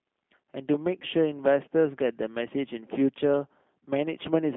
and to make sure investors get the message in future management is